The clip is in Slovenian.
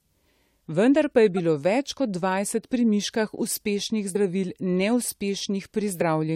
Vendar pa je bilo več kot dvajset pri miškah uspešnih zdravil neuspešnih pri zdravljenju